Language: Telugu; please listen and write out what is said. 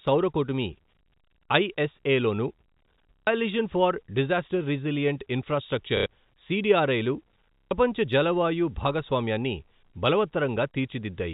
సౌర కూటమి ఐఎస్ఎ లోనూ, coalition for disaster resilient infrastructure CDRI లు ప్రపంచ జలవాయు భాగస్వామ్యాన్ని బలవత్తరంగా తీర్చిదిద్దాయి.